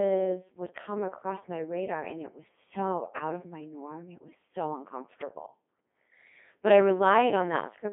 would come across my radar, and it was so out of my norm. It was so uncomfortable. But I relied on that